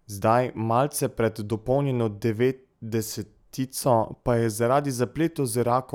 Zdaj, malce pred dopolnjeno devetdesetico, pa je zaradi zapletov z rakom